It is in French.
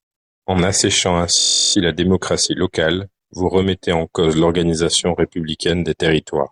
En asséchant ainsi la démocratie locale, vous remettez en cause l’organisation républicaine des territoires.